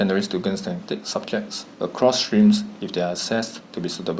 secondary students can take subjects across streams if they are assessed to be suitable